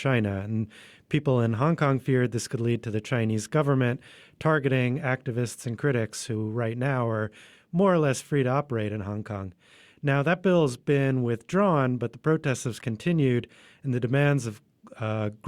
China. And people in Hong Kong feared this could lead to the Chinese government targeting activists and critics who, right now, are more or less free to operate in Hong Kong. Now, that bill's been withdrawn, but the protests have continued, and the demands have uh,